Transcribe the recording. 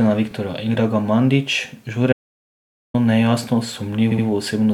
na Viktorja, igra ga Mandić, žurerja nejasno, sumljivo osebno